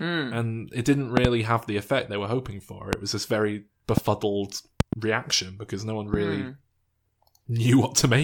mm. and it didn't really have the effect they were hoping for it was this very befuddled reaction because no one really mm. knew what to make